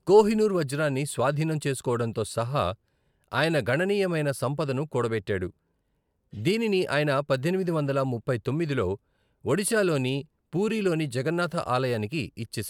కోహినూర్ వజ్రాన్ని స్వాధీనం చేసుకోవడంతో సహా ఆయన గణనీయమైన సంపదను కూడబెట్టాడు, దీనిని ఆయన పద్దెనిమిది వందల ముప్పై తొమ్మిదిలో ఒడిశాలోని పూరీలోని జగన్నాథ ఆలయానికి ఇచ్చేశాడు.